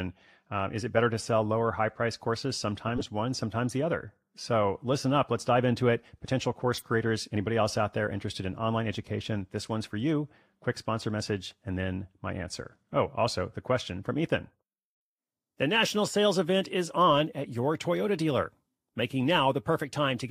Uh, is it better to sell lower high price courses? Sometimes one, sometimes the other. So listen up, let's dive into it. Potential course creators, anybody else out there interested in online education, this one's for you. Quick sponsor message, and then my answer. Oh, also the question from Ethan. The national sales event is on at your Toyota dealer, making now the perfect time to